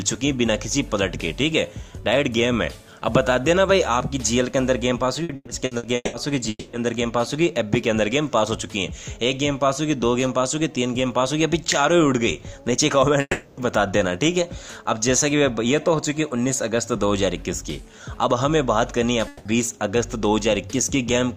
चुकी बिना किसी पलट के ठीक है डायरेक्ट गेम है अब बता देना भाई आपकी जीएल के अंदर गेम पास होगी डीएस के अंदर गेम पास होगी जीबी अंदर गेम पास होगी एफबी के अंदर गेम पास हो चुकी है एक गेम पास होगी दो गेम पास होगी तीन गेम पास होगी अभी चारों उड़ गई नीचे कॉमेंट बता देना ठीक है अब जैसा कि ये तो हो चुकी है उन्नीस अगस्त दो की अब हमें बात करनी है यहाँ बीस अगस्त दो की गेम